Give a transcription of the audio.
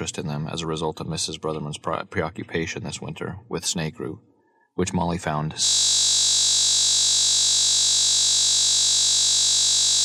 in them as a result of Mrs. Brotherman's preoccupation this winter with snake root, which Molly found start